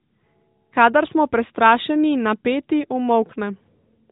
Kadar smo prestrašeni in napeti, umolkne.